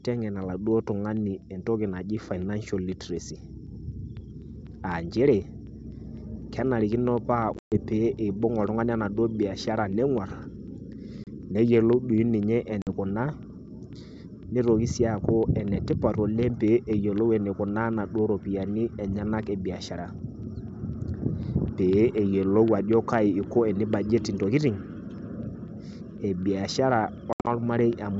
keiteng'en oladuo tung'ani entoki naji financial literacy. Aa nchere kenarikino paa ore pee eibung' oltung'ani enaduo biashara neng'war neyioulou dei ninye eneikunaa, neitoki sii aaku enetipat oleng' pee eyiolou eneikunaa naduo rupiani enyena e biashara. Pee eyiolou aneiko pee eibajet intokitin e biashara o enolmarei amu